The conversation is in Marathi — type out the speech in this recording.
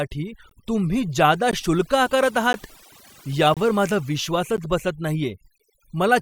तुम्ही जादा शुल्क आकारता आहात यावर माझा विश्वासच बसत नाहीय. मला